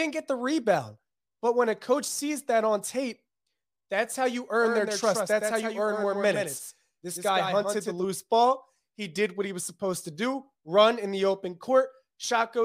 didn't get the rebound. But when a coach sees that on tape, that's how you earn their trust. That's how you earn more minutes. This guy hunted the loose ball. He did what he was supposed to do run in the open court. Shot